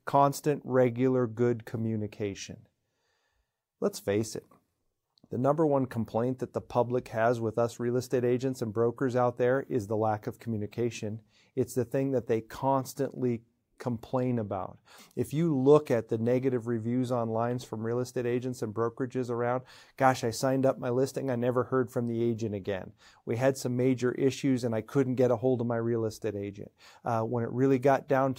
constant, regular, good communication. Let's face it, the number one complaint that the public has with us real estate agents and brokers out there is the lack of communication. It's the thing that they constantly complain about. If you look at the negative reviews online from real estate agents and brokerages around, gosh, I signed up my listing, I never heard from the agent again. We had some major issues and I couldn't get a hold of my real estate agent. Uh, when it really got down